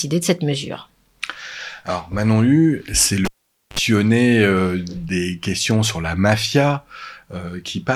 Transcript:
décider de cette mesure. Alors Manon Hu, c'est le passionné euh, des questions sur la mafia. Euh, qui